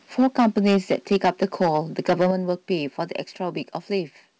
for companies that take up the call the government will pay for the extra week of leave